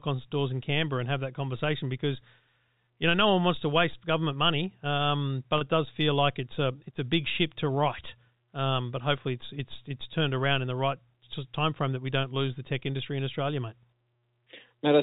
on doors in Canberra and have that conversation because you know no one wants to waste government money, um, but it does feel like it's a it's a big ship to right. Um, but hopefully, it's it's it's turned around in the right time frame that we don't lose the tech industry in Australia, mate. Matt, I